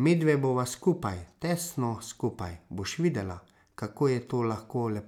Medve bova skupaj, tesno skupaj, boš videla, kako je to lahko